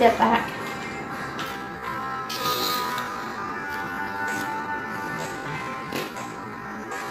step back.